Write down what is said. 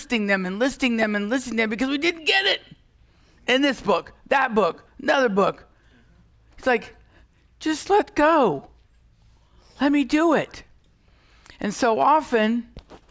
listing them and listing them and listing them because we didn't get it in this book, that book, another book, it's like, just let go. Let me do it. And so often,